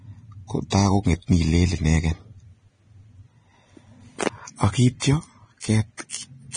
kotagong'et nin lel inegen ak kityo